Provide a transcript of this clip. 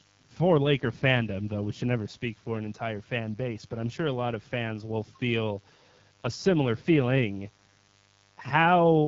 for Laker fandom, though we should never speak for an entire fan base, but I'm sure a lot of fans will feel a similar feeling. How